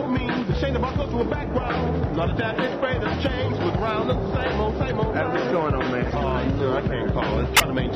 means ashamed of our cultural background. Not a that it's afraid of change. With round and same old, same old. That's what's going on, man. Oh, uh, you know, I can't call. It's trying to